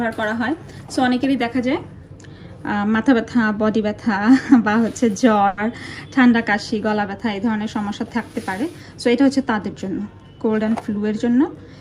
করা হয় সো অনেকেরই দেখা যায় মাথা ব্যথা বডি ব্যথা বা হচ্ছে জ্বর ঠান্ডা কাশি গলা ব্যথা এই ধরনের সমস্যা থাকতে পারে সো এটা হচ্ছে তাদের জন্য কোল্ড অ্যান্ড ফ্লুয়ের জন্য